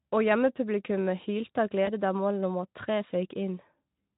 Og hjemmepublikumet hylte av glede da mål nummer tre føyk inn.